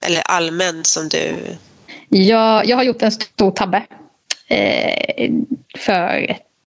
eller allmänt som du? Ja, jag har gjort en stor tabbe eh, för ett